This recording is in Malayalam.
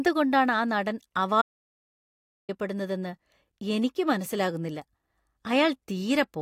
എന്തുകൊണ്ടാണ് ആ നടൻ അവാർഡിനായി ചെയ്യപ്പെടുന്നതെന്ന് എനിക്ക് മനസ്സിലാകുന്നില്ല. അയാൾ തീരെ